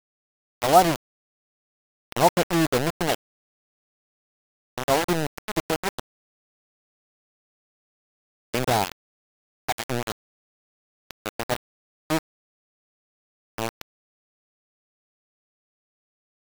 to nga wari nga hokka ɓiyi nga musinai, to nga wadi minti didi ko tati, sai nga hada bingel ngel, ngam kosam dam to dam dudi dam nyaunai ɓingel ngel.